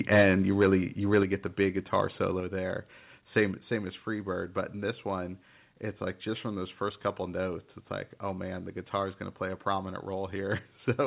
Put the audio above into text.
end you really you really get the big guitar solo there. Same same as Freebird, but in this one it's like just from those first couple notes, it's like, oh man, the guitar is going to play a prominent role here. So